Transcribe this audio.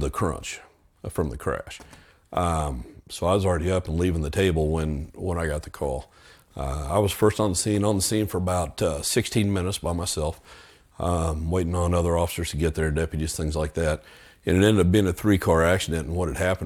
the crunch from the crash. Um, so I was already up and leaving the table when, when I got the call. Uh, I was first on the scene, on the scene for about uh, 16 minutes by myself, um, waiting on other officers to get there, deputies, things like that. And it ended up being a three car accident. And what had happened